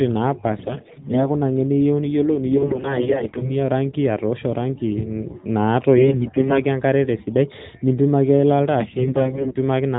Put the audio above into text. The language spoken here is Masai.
naapaasha, neeku inia ngeno iyieu niyiolou, niyiolo naai aitumia oranki atoosho oranki natoi, nimpimaki enkare tesidai, nimpimaki eilata oltaa ashu impimaki